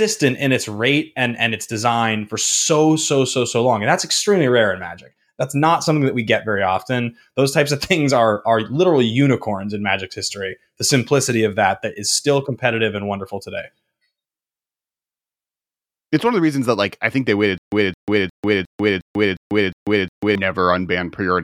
consistent in its rate and, and its design for so, so, so, so long. And that's extremely rare in magic. That's not something that we get very often. Those types of things are are literally unicorns in Magic's history. The simplicity of that that is still competitive and wonderful today it's one of the reasons that like I think they waited never unban Preordain